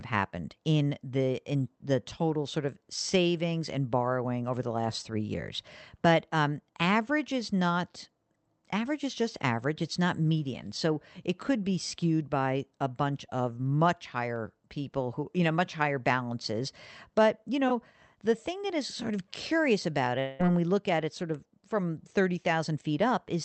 happened in the in the total sort of savings and borrowing over the last three years. But um, average is not average is just average. It's not median, so it could be skewed by a bunch of much higher people who you know much higher balances. But you know the thing that is sort of curious about when we look at it sort of from thirty thousand feet up is